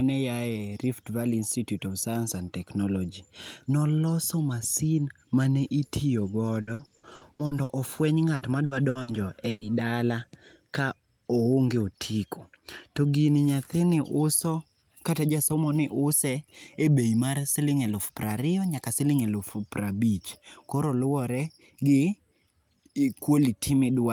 mane a e Rift Valley Institute of Science and Technology. Ne oloso masin mane itiyo godo mondo ofueny ng'at madwa donjo ei dala ka oonge otiko. To gini nyathini uso, kata jasomoni use e bei mar siling' alufu piero ariyo nyaka siling' alufu piero abich. Koro luwore gi quality midwaro